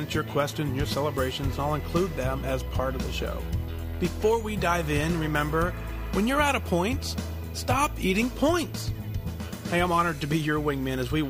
your questions, your celebrations, and I'll include them as part of the show. Before we dive in, remember when you're out of points, stop eating points. I am honored to be your wingman as we